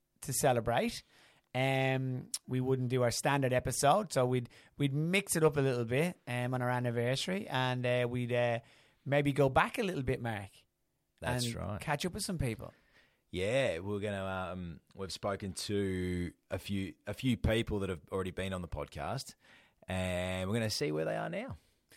to celebrate. Um, we wouldn't do our standard episode, so we'd we'd mix it up a little bit um, on our anniversary, and uh, we'd uh, maybe go back a little bit, Mark. That's right. Catch up with some people. Yeah, we're gonna. Um, we've spoken to a few a few people that have already been on the podcast, and we're gonna see where they are now.